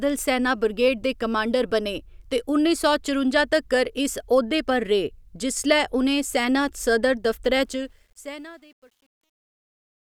सैना ब्रिगेड दे कमांडर बने ते उन्नी सौ चरुंजा तक्कर इस औह्‌दे पर रेह् जिसलै उ'नें सैना सदर दफ्तरै च सैना दे प्रशिक्षण निदेशक दे